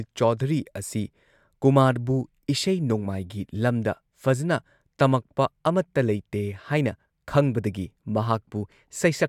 ꯆꯧꯙꯨꯔꯤ ꯑꯁꯤ ꯀꯨꯃꯥꯔꯕꯨ ꯏꯁꯩ ꯅꯣꯡꯃꯥꯏꯒꯤ ꯂꯝꯗ ꯐꯖꯅ ꯇꯝꯃꯛꯄ ꯑꯃꯠꯇ ꯂꯩꯇꯦ ꯍꯥꯏꯅ ꯈꯪꯕꯗꯒꯤ ꯃꯍꯥꯛꯄꯨ ꯁꯩꯁꯛꯄ